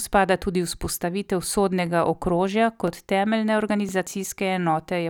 spada tudi vzpostavitev sodnega okrožja kot temeljne organizacijske enote,